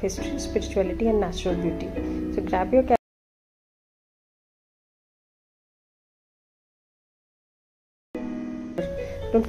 history, spirituality and natural beauty. So grab your camera Don't